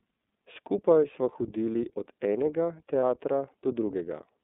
Skupaj sva hodili od enega teatra do drugega.